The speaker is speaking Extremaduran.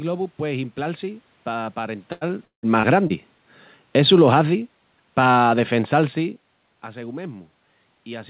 globu puei himplal-si p'aparental sel más grandi. Essu lo hazi pa defensal-si a segu mesmu i